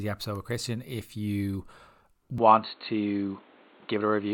the episode with Cristian. If you want to give it a review,